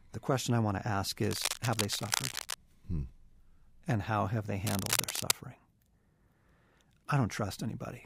the question I want to ask is have they suffered? Hmm. And how have they handled their suffering? I don't trust anybody